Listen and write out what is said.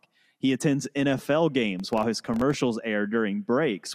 He attends NFL games while his commercials air during breaks,